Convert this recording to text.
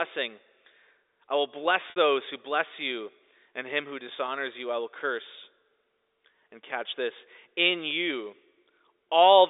blessing. I will bless those who bless you, and him who dishonors you I will curse. And catch this in you, all